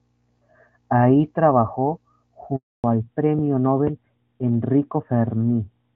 Allí trabajó junto al premio Nobel Enrico Fermi.